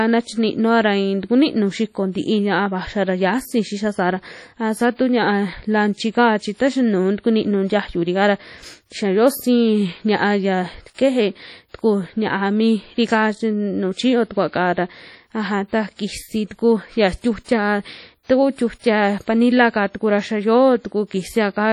ka na chinuoa ra i'i kuninu xiko tii ña'a vaxia ra xiasi xixia saara, a saatu ña'a lanchika chi ta xianuu kuninu ntiayuri'ka ra xia yo'o sii ñia'a ya keje tuku ña'a miri'ka chi nu chiyo tukuaka ra, aja ta kisi tuku xia tiutiaa taku tiutia panilaka tuku ra xia yo'o tuku kisia'ka